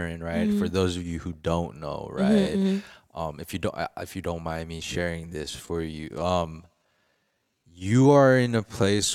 Aaron, right? Mm-hmm. For those of you who don't know, mm-hmm, right? Mm-hmm. Um if you don't uh, if you don't mind me sharing this for you. Um you are in a place